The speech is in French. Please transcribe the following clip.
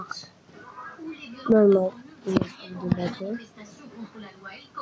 où les non, non. de la contre la loi El